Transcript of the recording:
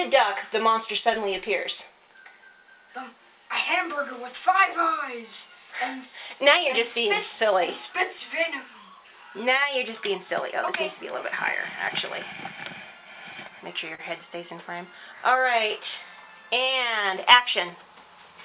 to duck, the monster suddenly appears. a hamburger with five eyes. And, now you're and just being silly. Spits venom. Now you're just being silly. Oh, this okay. needs to be a little bit higher, actually. Make sure your head stays in frame. All right, and action.